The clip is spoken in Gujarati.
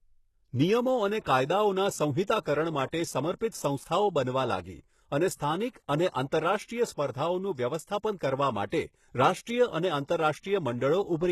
નિયમો અને કાયદાઓના સંહિતાકરણ માટે સમર્પિત સંસ્થાઓ બનવા લાગી અને સ્થાનિક અને આંતરરાષ્ટ્રીય સ્પર્ધાઓનું વ્યવસ્થાપન કરવા માટે રાષ્ટ્રીય અને આંતરરાષ્ટ્રીય મંડળો ઉભરી